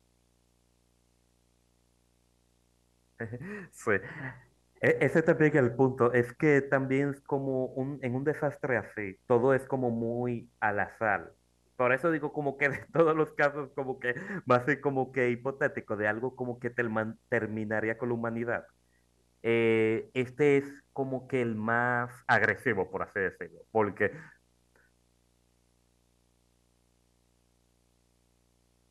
Sí. E- Ese también es el punto, es que también es como un, en un desastre así, todo es como muy al azar. Por eso digo como que de todos los casos como que va a ser como que hipotético de algo como que te- man- terminaría con la humanidad. Eh, este es como que el más agresivo, por así decirlo, porque